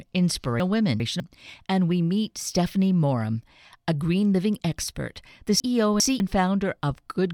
Inspirational Women, and we meet Stephanie Moram, a green living expert, the CEO and founder of Good